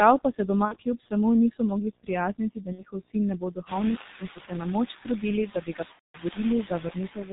Žal pa se doma klub vsemu niso mogli sprijazniti, da njihov sin ne bo duhovnik in so se na moč trudili da bi ga pregovorili za vrnitev v